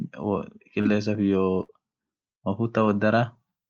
memory, RAM. ishinsunii datafa wonsun olkeeti.